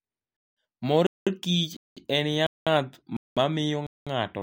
Mor Kichen yath ma miyo ng'ato